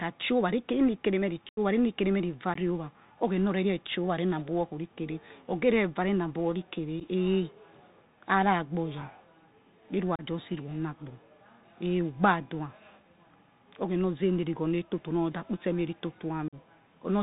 Ikha̠ chio vh̠are̠ ini kere meri chi owa̠ ini̠ kere meri variowa oghena or̠ re̠ re̠̠ ovhare̠ na bu wo ri kere hee̠ ara̠ agbo̠r ya̠ irua jusi rue oni agbor hee̠ ugba-dua oghena ozeni irighona to̠ to̠ ya meh or̠ nor